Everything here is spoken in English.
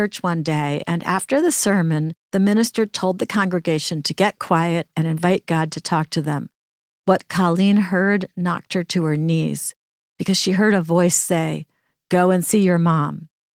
church one day, and after the sermon, the minister told the congregation to get quiet and invite God to talk to them. What Colleen heard knocked her to her knees because she heard a voice say, Go and see your mom.